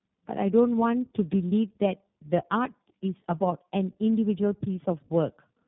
but I don't want to believe that the art is about an individual piece of work